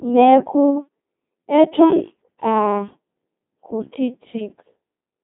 neaku eton aa kutitik